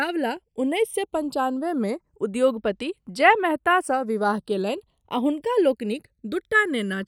चावला उन्नैस सए पञ्चानबे मे उद्योगपति जय मेहतासँ विवाह कयलनि आ हुनका लोकनिक दूटा नेना